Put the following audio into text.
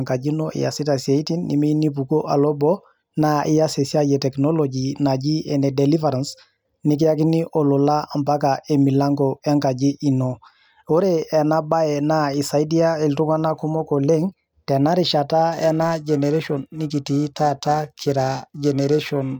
enkaji ino, iasita isiaitin, nimiyu nipuku alo boo, naa ias esiai e technology naji ene deliverance, niakini olola ampaka emilanko enkaji ino. Ore enabae naa isaidia iltung'anak kumok oleng, tenarishata ena generation nikitii taata kera generation